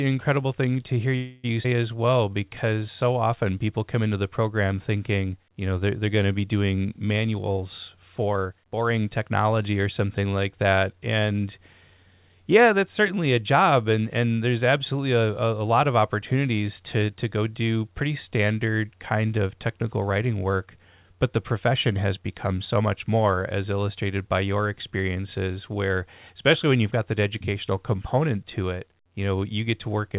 incredible thing to hear you say as well, because so often people come into the program thinking, you know, they're, they're going to be doing manuals for boring technology or something like that. And yeah, that's certainly a job. And, and there's absolutely a, a lot of opportunities to, to go do pretty standard kind of technical writing work. But the profession has become so much more, as illustrated by your experiences, where, especially when you've got that educational component to it, you know you get to work